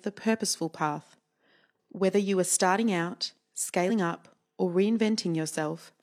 the purposeful path. Whether you are starting out, scaling up, or reinventing yourself,